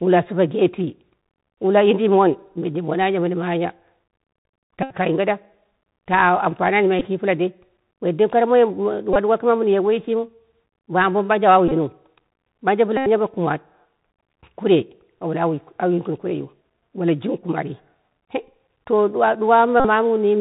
wun lab supageti wun lab yiclimon yidimon mɨndei anya mɨnimi anya ta ka yinge ɗa ta ama anii an yima ki pɨla dei woidem koro moi ɗuwa ɗuwa kɨma mɨn ye woi yi shimin, bo ambo mɨ ɓanje an yiniu, ɓanje bɨlamu yambe kumat kure a ɓale auyini gɨn kureiyiu wu ɓale jung kumarii to hi to ɗuwa ɗu wa ambo mamu wu ɓarɨwu gɨn